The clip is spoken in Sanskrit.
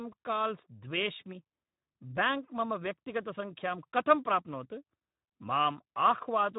काल्स् द्वेष्मि, ब्याङ्क् मम व्यक्तिगतसङ्ख्यां कथं प्राप्नोत्, माम् आह्वातुम्